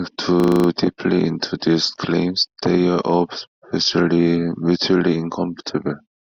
too deeply into these claims, they are obviously mutually incompatible.